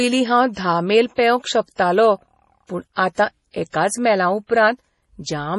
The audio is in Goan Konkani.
पयलीं हांव धा मेल पेंवंक शकतालों पूण आतां एकाच मेलां उपरांत जाम